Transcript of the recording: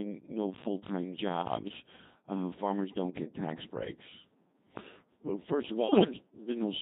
no full time jobs. Uh, farmers don't get tax breaks. First of all, there's been no